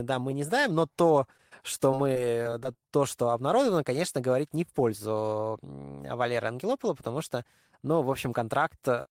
да, мы не знаем, но то, что мы, э, да, то, что обнародовано, конечно, говорит не в пользу Валеры Ангелопола, потому что, ну, в общем, контракт э,